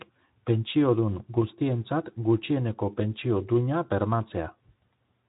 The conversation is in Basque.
pentsiodun guztientzat gutxieneko pentsio duina bermatzea.